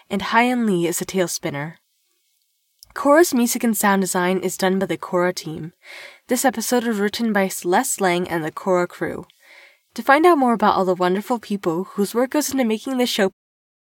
and Hyan Lee as a Tailspinner. Khôra's music and sound design is done by the Khôra team. This episode was written by Celeste Lang and the Khôra crew. To find out more about all the wonderful people whose work goes into making this show possible,